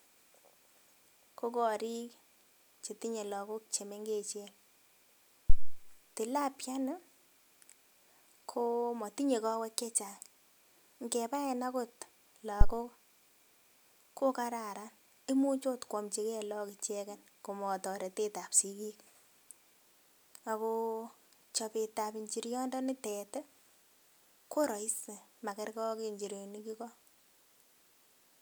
ko korik chetinye Lokok chemengechen, tilapia nii ko motinye kowek chechang ngebaen okot lokok kokararan imuch ot kwomchigee lok icheken komotoretetab sikik ako chobetab inchiriondenitet tii ko roisi makergee ak inchirenik iko